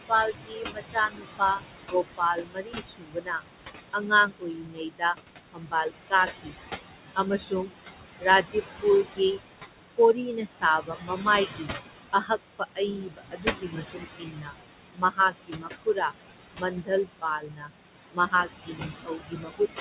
ꯀꯨꯃꯥꯔꯄꯥꯜꯒꯤ ꯃꯆꯥꯅꯨꯄꯥ ꯒꯣꯄꯥꯜ ꯃꯔꯤꯁꯨꯕꯅ ꯑꯉꯥꯡ ꯑꯣꯏꯔꯤꯉꯩꯗ ꯐꯝꯕꯥꯜ ꯀꯥꯈꯤ ꯑꯃꯁꯨꯡ ꯔꯥꯖꯤꯕꯄꯨꯔꯒꯤ ꯀꯣꯔꯤꯅ ꯁꯥꯕ ꯃꯃꯥꯏꯒꯤ ꯑꯍꯛꯄ ꯑꯏꯕ ꯑꯗꯨꯒꯤ ꯃꯇꯨꯡ ꯏꯟꯅ ꯃꯍꯥꯛꯀꯤ ꯃꯈꯨꯔꯥ ꯃꯗꯟꯄꯥꯜꯅ ꯃꯍꯥꯛꯀꯤ ꯅꯤꯡꯊꯧꯒꯤ ꯃꯍꯨꯠ ꯁꯤꯟꯕ